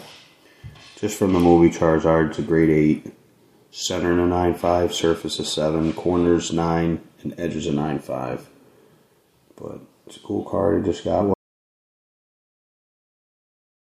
Just from the movie Charizard, it's a grade 8. Center a 9-5, surface a 7, corners 9, and Edge was a nine five. But it's a cool card I just got. wasn't